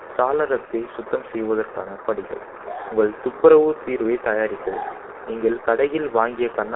சாளரத்தை சுத்தம் செய்வதற்கான படிகள். உங்கள் துப்புரவு தீர்வைத் தயாரிக்கவும். நீங்கள் கடையில் வாங்கிய